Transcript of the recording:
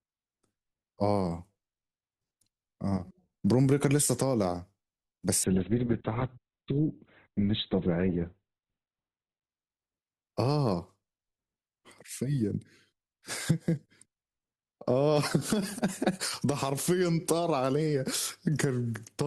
اه اه بروم بريكر لسه طالع بس الاسبير بتاعته مش طبيعيه اه حرفيا اه ده حرفيا طار عليا كان